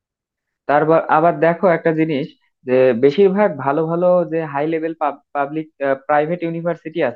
তারপর আবার দেখো একটা জিনিস যে বেশিরভাগ ভালো ভালো যে high level public private university